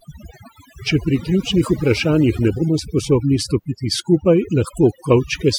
Če pri ključnih vprašanjih ne bomo sposobni stopiti skupaj, lahko kovčke